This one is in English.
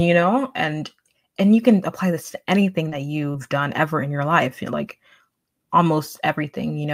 you know and and you can apply this to anything that you've done ever in your life you like almost everything you